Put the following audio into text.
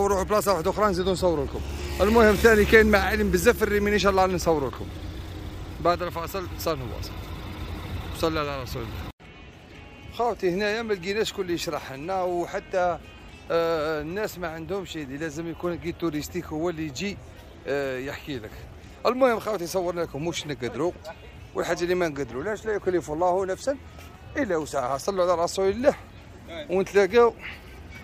وروحوا بلاصه واحده اخرى نزيدو نصوروا لكم المهم ثاني كاين معالم بزاف في الريمين ان شاء الله نصوروا لكم بعد الفاصل سنواصل صلى على رسول الله خاوتي هنايا ما لقيناش شكون اللي يشرح لنا وحتى آه الناس ما عندهمش يدي لازم يكون كي توريستيك هو اللي يجي آه يحكي لك المهم خاوتي صورنا لكم واش نقدروا والحاجه اللي ما نقدروا لاش لا يكلف الله نفسا الا وسعها صلوا على رسول الله ونتلاقاو